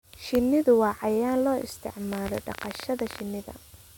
Shinnidu waa cayayaan loo isticmaalo dhaqashada shinnida.